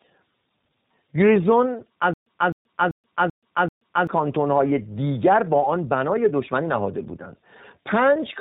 گریزون از کانتونهای دیگر با آن بنای دشمنی نهاده بودند پنج